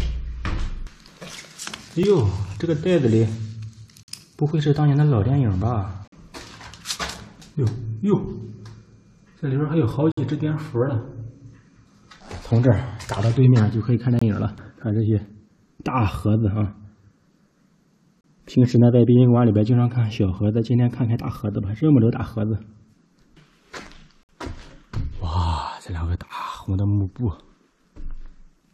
哎呦，这个袋子里，不会是当年的老电影吧？呦呦，这里边还有好几只蝙蝠呢。从这儿打到对面就可以看电影了。看这些大盒子啊，平时呢在殡仪馆里边经常看小盒子，今天看看大盒子吧。这么多大盒子，哇，这两个大红的幕布，